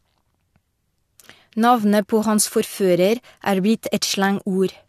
Navnet på hans forfører er blitt et slangord.